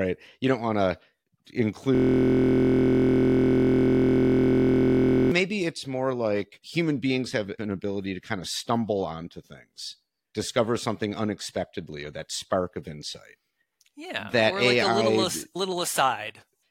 right? You don't want to include maybe it's more like human beings have an ability to kind of stumble onto things, discover something unexpectedly, or that spark of insight. Yeah, that or like AI... a little, little aside